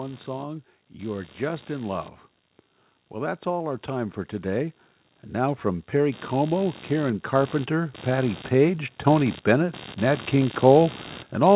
song, You're Just in Love. Well, that's all our time for today. And now from Perry Como, Karen Carpenter, Patti Page, Tony Bennett, Nat King Cole, and all